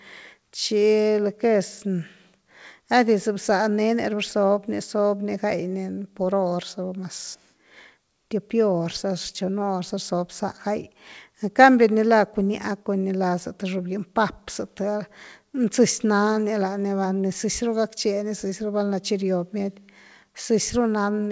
tchi lo que es einty za bza neny ru rzob ni, zób ni gai ni por hor mas tiop hor, chon hor zob bzá gai, en cambio ni lá cuñah, cuñah laz th xobginy pap za th ah zëzy nan ni la ni va. zëzy ru gackche ni va valna za chi riob bmiety, zëzy ru nany